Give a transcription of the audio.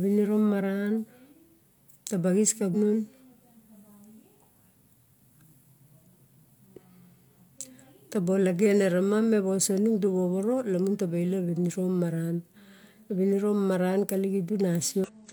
viniro maran, taba xis ka gunon wovoro, lamun taba ilep a viniro maran. A viniro maran, a viniro kali xidu, nasion